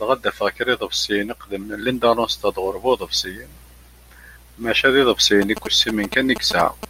ad d-afeɣ kra iḍebsiyen iqdimen n Linda Ronstadt ɣur bu-iḍebsiyen, maca d iḍebsiyen ikussimen kan i yesεa.